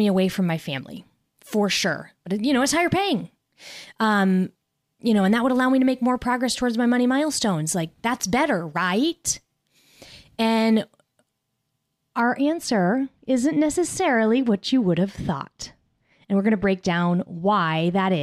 me away from my family for sure. But, you know, it's higher paying. Um, you know, and that would allow me to make more progress towards my money milestones. Like, that's better, right? And our answer isn't necessarily what you would have thought. And we're going to break down why that